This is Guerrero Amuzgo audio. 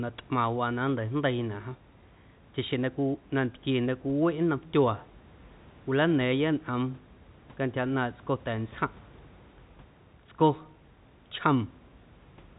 na tꞌmaⁿwaa na nnteijndeiinaꞌ jom chaꞌxjeⁿ na cwii nantquie na cwiweꞌ nnom tyuaa cwilana̱a̱ⁿya ñꞌoom cantyja ꞌnaaⁿꞌ tscota̱ntsjaⁿꞌ, tsco chjoom,